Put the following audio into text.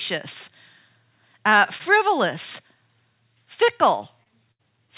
capricious, uh, frivolous, fickle,